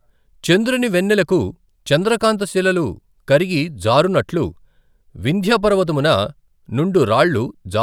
చంద్రుని వెన్నెలకు చంద్రకాంత శిలలు కరిగి జారునట్లు వింధ్యపర్వతమున నుండు రాళ్ళు